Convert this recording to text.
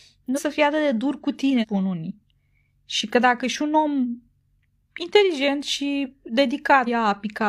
nu să fii atât de dur cu tine, spun unii. Și că dacă și un om inteligent și dedicat ea a picat,